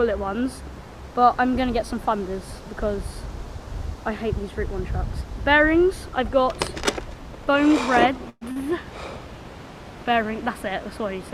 bullet ones, but I'm going to get some funders because I hate these Route 1 trucks. Bearings, I've got bone red bearing, that's it, that's all I need to say